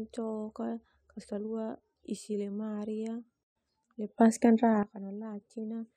Kas kalua isi lemari ya lepaskan rak no laci na